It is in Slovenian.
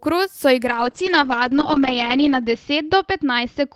pokru so igralci navadno omejeni na deset do petnajst